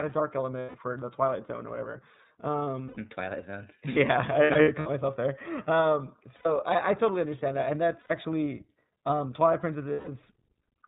add a dark element for the Twilight Zone or whatever. Um, Twilight Zone. yeah, I, I, caught myself there. Um, so I, I, totally understand that, and that's actually um, Twilight Princess is